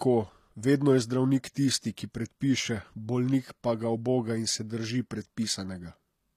vedno je zdravnik tisti, ki predpiše, bolnik pa ga uboga in se drži predpisanega.